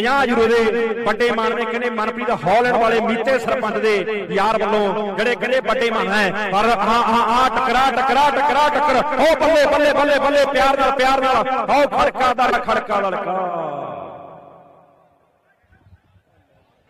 50 euro ਦੇ ਵੱਡੇ ਮਾਨ ਨੇ ਕਿੰਨੇ ਮਨਪ੍ਰੀਤ ਹੌਲੈਂਡ ਵਾਲੇ ਮੀਤੇ ਸਰਪੰਚ ਦੇ ਯਾਰ ਵੱਲੋਂ ਜਿਹੜੇ ਕਿੰਨੇ ਵੱਡੇ ਮਾਨ ਹੈ ਪਰ ਆ ਆ ਆ ਟਕਰਾ ਟਕਰਾ ਟਕਰਾ ਟਕਰ ਉਹ ਬੱਲੇ ਬੱਲੇ ਬੱਲੇ ਬੱਲੇ ਪਿਆਰ ਨਾਲ ਪਿਆਰ ਨਾਲ ਉਹ ਖੜਕਾ ਦਰਕਾ ਖੜਕਾ ਲੜਕਾ